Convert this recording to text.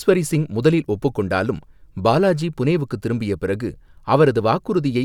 ஈஸ்வரி சிங் முதலில் ஒப்புக் கொண்டாலும், பாலாஜி புனேவுக்கு திரும்பிய பிறகு அவரது வாக்குறுதியை